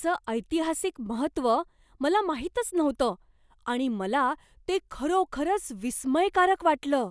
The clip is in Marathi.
ऐतिहासिक महत्त्व मला माहीतच नव्हतं आणि मला ते खरोखरच विस्मयकारक वाटलं.